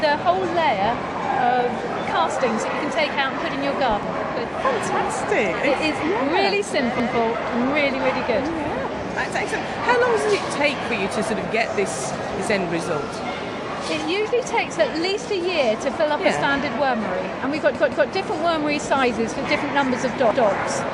a whole layer of castings that you can take out and put in your garden. Fantastic! it's really simple and really, really good. That's excellent. How long does it take for you to sort of get this this end result? It usually takes at least a year to fill up yeah. a standard wormery, and we've got different wormery sizes for different numbers of dogs. Mm.